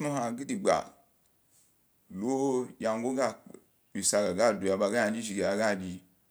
hna gidigba lo wyi sag a duga ḃa ga ynadyi zhi ge a ga dyi